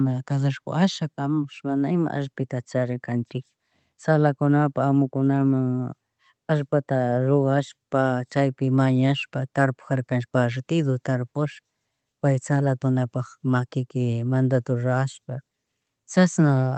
kasharashka washa kama mana ima allpitata charirkanchika, tzalacunapuk amukunaman allpata rugashpa chaypi mañashpa tarpujarkanchik partido tarpush pay tzalakunapak maquiki mandado rushpa chashna